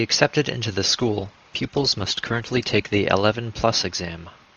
accepted into the school, pupils must currently take the Eleven plus exam.